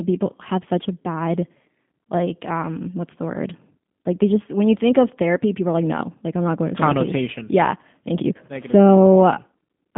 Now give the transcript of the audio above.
people have such a bad like um what's the word? Like they just when you think of therapy, people are like, no, like I'm not going to therapy. connotation. Yeah, thank you. Negative so,